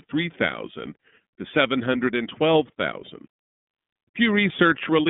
to 712,000. Pew Research